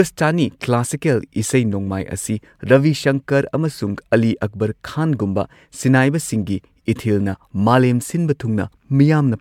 Hindustani classical ꯏꯁꯩ ꯅꯣꯡꯃꯥꯏ ꯑꯁꯤ ꯔꯕꯤ ꯁꯪꯀꯔ ꯑꯃꯁꯨꯡ ꯑꯂꯤ ꯑꯛꯕꯔ ꯈꯥꯟꯒꯨꯝꯕ ꯁꯤꯟꯅꯥꯏꯕꯁꯤꯡꯒꯤ ꯏꯊꯤꯜꯅ ꯃꯥꯂꯦꯝ ꯁꯤꯟꯕ ꯊꯨꯡꯅ ꯃꯤꯌꯥꯝꯅ